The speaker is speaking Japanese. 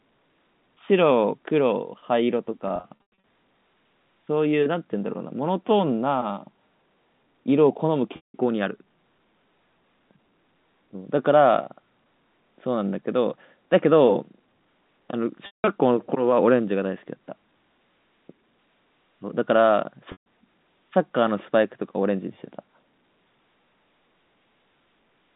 白、黒、灰色とか、そういう、なんて言うんだろうな、モノトーンな色を好む傾向にある。うんだから、そうなんだけど、だけど、あの、小学校の頃はオレンジが大好きだった。そうだから、サッ、サッカーのスパイクとかオレンジにしてた。